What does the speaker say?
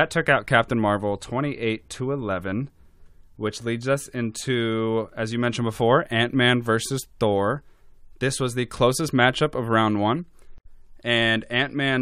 took out Captain Marvel 28 to 11, which leads us into, as you mentioned before, Ant Man versus Thor. This was the closest matchup of round one, and Ant Man